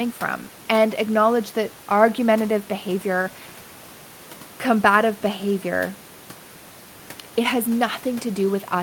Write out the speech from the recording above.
from and acknowledge that argumentative behavior, combative behavior, it has nothing to do with us